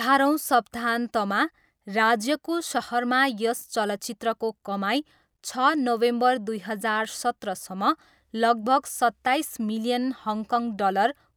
एघारौँ सप्ताहन्तमा, राज्यको सहरमा यस चलचित्रको कमाइ छ नोभेम्बर दुई हजार सत्रसम्म, लगभग सत्ताइस मिलियन हङकङ डलर